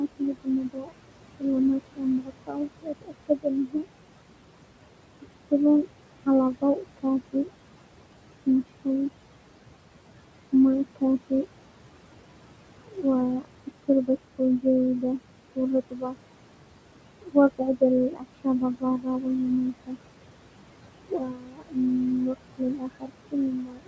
اعتني النبات في الاماكن المغطاة اول شي اتأكد انهم يحصلون على ضوء كافي من الشمس، وماء كافي، والتربة تكون جيدة ورطبة، وببعد الاعشاب الضارة والمميتة، و وقت للاخر كل ما